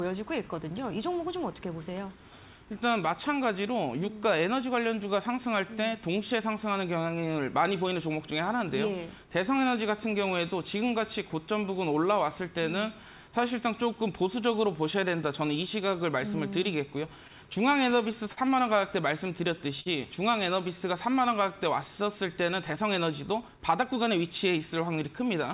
보여지고 있거든요. 이 종목은 좀 어떻게 보세요? 일단 마찬가지로 유가 에너지 관련주가 상승할 때 동시에 상승하는 경향을 많이 보이는 종목 중에 하나인데요. 예. 대성에너지 같은 경우에도 지금같이 고점 부근 올라왔을 때는 사실상 조금 보수적으로 보셔야 된다. 저는 이 시각을 말씀을 음. 드리겠고요. 중앙에너비스 3만 원 가격대 말씀드렸듯이 중앙에너비스가 3만 원 가격대 왔었을 때는 대성에너지도 바닥 구간의 위치에 있을 확률이 큽니다.